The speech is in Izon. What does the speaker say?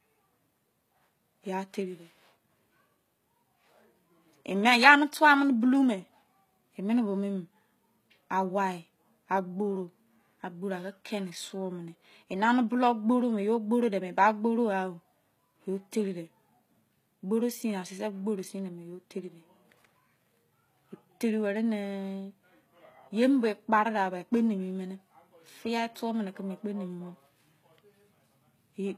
Ya teni deh ya tua bulu me omene me awin agboro ke kene agboro bai agboro teri de teri weni tie bo kpa ri da teri wene yie bo kpa ri da ba ekpo nupu mene foq fuo mene keme ekpo nuun mena